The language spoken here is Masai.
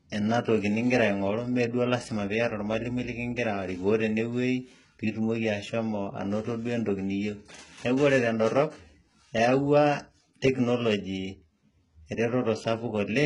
ena toki nigira aing'oru ime duo lasima pee iyata ormalimui likigira arikoo tenewueji, pee itumoki ashomo anoto duo entoki niyieu, neeku ore tedorop, eyawua technology eretoto sapuk oleng